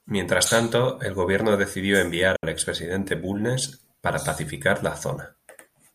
Mientras tanto, el gobierno decidió enviar al expresidente Bulnes para pacificar la zona.